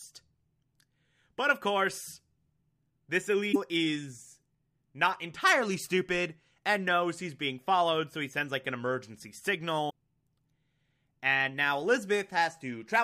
But of course, this illegal is not entirely stupid and knows he's being followed, so he sends like an emergency signal. And now Elizabeth has to travel